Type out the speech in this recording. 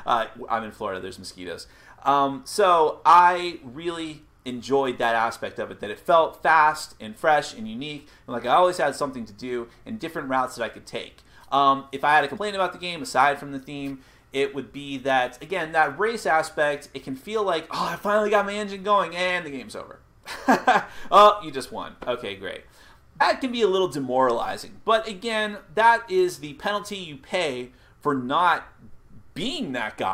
I'm in Florida. There's mosquitoes. Um, so I really enjoyed that aspect of it that it felt fast and fresh and unique and like i always had something to do and different routes that i could take um, if i had a complaint about the game aside from the theme it would be that again that race aspect it can feel like oh i finally got my engine going and the game's over oh you just won okay great that can be a little demoralizing but again that is the penalty you pay for not being that